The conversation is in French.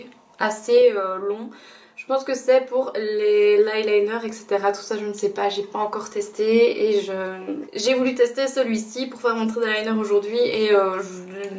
assez euh, longs. Je pense que c'est pour les l'eyeliner, etc. Tout ça, je ne sais pas, j'ai pas encore testé et je j'ai voulu tester celui-ci pour faire mon trait d'eyeliner aujourd'hui et euh,